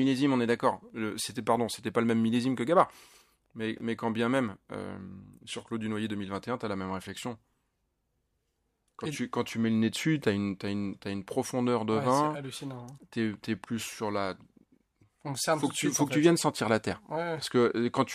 millésime, on est d'accord. C'était, pardon, c'était pas le même millésime que Gabar. Mais, mais quand bien même, euh, sur Claude Dunoyer 2021, tu as la même réflexion. Quand, tu, quand tu mets le nez dessus, tu as une, une profondeur de vin. C'est hallucinant. Hein. Tu es plus sur la. On faut que, tu, faut que tu viennes sentir la terre. Parce que euh, quand tu